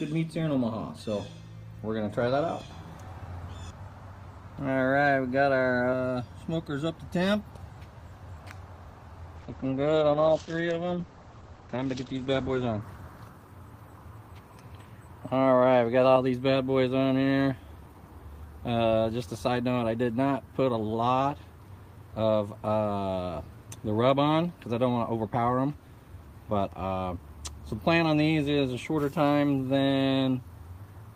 Good Meats here in Omaha. So we're gonna try that out. All right, we got our uh, smokers up to temp. Looking good on all three of them. Time to get these bad boys on. All right, we got all these bad boys on here. Uh, just a side note, I did not put a lot of uh, the rub on because I don't want to overpower them. But uh, so the plan on these is a shorter time than